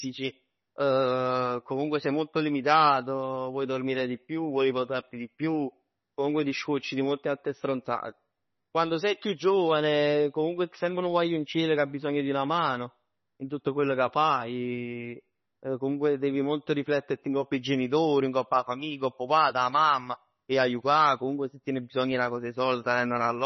fisici, comunque sei molto limitato, vuoi dormire di più, vuoi risposarti di più. Comunque ti scocci di molte altre stronzate. Quann sei chiù giovane, comunque sij semp 'nu vagliunciell che ha bisogno di una mano, in tutto quello cà fai. Comunque devi molto rifletterti ngopp 'e genitori, ngopp 'a famiglia, ngopp 'o pate, 'a mamma, se 'a jucà, comunque se tien bisogn 'e 'na cos 'e sord, te l'hann dà